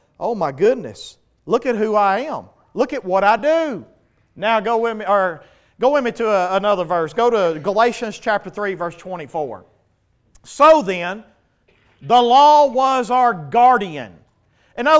oh my goodness, look at who I am. Look at what I do. Now go with me, or go with me to a, another verse. Go to Galatians chapter 3, verse 24. So then, the law was our guardian. In other